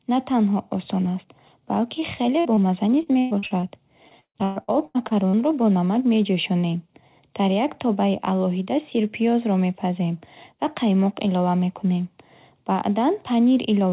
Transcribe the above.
на танҳо осон аст балки хеле бомаза низ мебошад. Дар об макронро бо намак меҷӯшонем. Дар як тобаи алоҳида сирпиёзро мепазем, ва қаймоқ илова мекунем. Баъдан панир илова